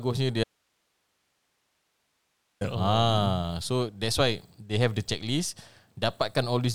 bagusnya dia yeah. Ha, so that's why they have the checklist, dapatkan all these